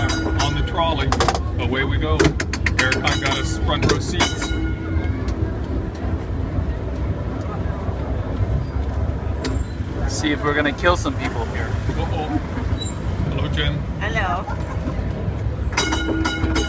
crawling. Away we go. Aircon got us front row seats. Let's see if we're gonna kill some people here. Uh -oh. Hello, Jen. Hello.